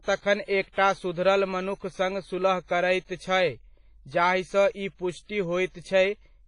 तखन एकटा सुधरल मनुख सङ्ग सुलह करैत छै जाहिसँ ई पुष्टि होइत छै